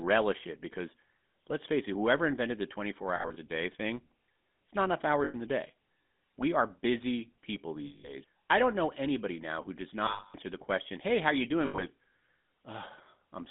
relish it because let's face it, whoever invented the 24 hours a day thing, it's not enough hours the day. We are busy people these days. I don't know anybody now who does not question, "Hey, how are you doing with oh, I'm